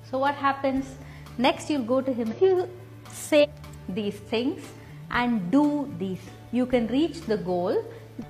So what happens? Next, you'll go to him if you say these things, and do these you can reach the goal